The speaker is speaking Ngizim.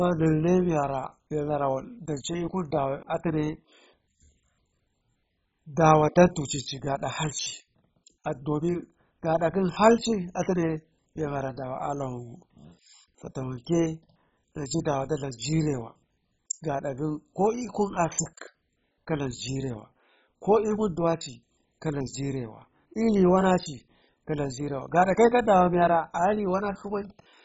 nen ne miyara bemewara dancu l'kun dawa atune dawa dantutici gaada halci domin halci atune be wara dawa alawangu feta wanke nencu dawa da dlam jirewa gaada gən ko l'kun asək ka dlam jirewa ko l'mundawaci ka dlam jirewa l'ri wanaci ka dalam jirewa gaada kaikan dawa miwara aye riwanakshi bai.